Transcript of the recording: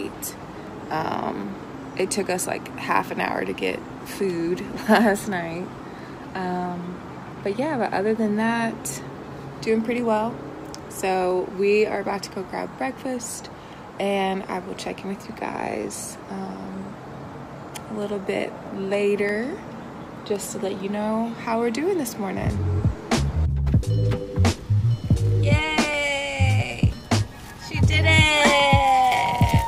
late. Um, it took us like half an hour to get food last night. Um, but yeah, but other than that, doing pretty well. So we are about to go grab breakfast and I will check in with you guys um, a little bit later just to let you know how we're doing this morning.